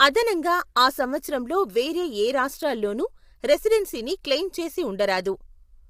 అదనంగా, ఆ సంవత్సరంలో వేరే ఏ రాష్ట్రాల్లోనూ రెసిడెన్సీని క్లెయిమ్ చేసి ఉండరాదు.